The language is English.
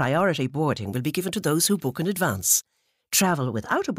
priority boarding will be given to those who book in advance. Travel without a